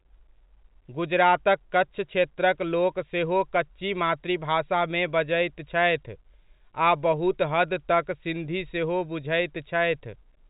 गुजरातक कच्छ क्षेत्रक लोक सेहो कच्ची मातृभाषामे बजैत छथि आ बहुत हद तक सिन्धी सेहो बुझैत छथि।